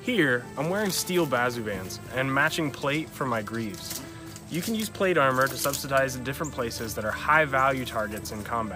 Here, I'm wearing steel bazubands and matching plate for my greaves. You can use plate armor to subsidize at different places that are high value targets in combat,